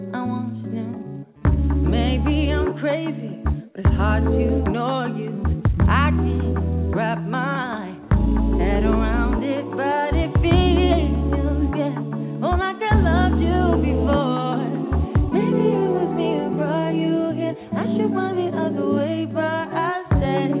I once knew. Maybe I'm crazy, but it's hard to ignore you. I can't wrap my head around it, but it feels, yeah, oh, like I loved you before. Maybe it was me who brought you here. I should run the other way, but I stay,